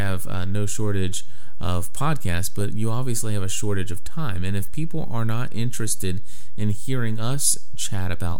have uh, no shortage of podcasts, but you obviously have a shortage of time. And if people are not interested in hearing us chat about